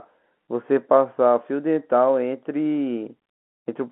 você passar fio dental entre, entre o